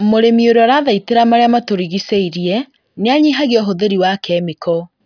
Mũrĩmi ũrĩa ũrathaitĩra marĩa matũrigicĩirie nĩanyihagia ũhũthĩri wa kemiko